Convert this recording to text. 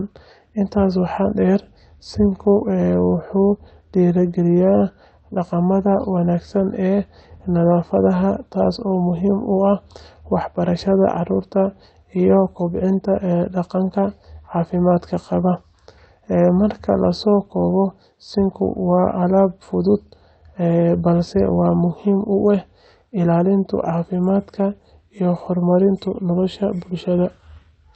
Intaas waxaa dheer, sinkigu wuxuu dhiirrigeliyaa dhaqamada wanaagsan ee nadaafadda, taas oo muhiim u ah waxbarashada caruurta iyo kobcinta dhaqanka caafimaad qaba. Marka la soo koobo, sinkigu waa aalad fudud balse aad muhiim ugu ah ilaalinta caafimaadka iyo horumarinta nolosha bulshada.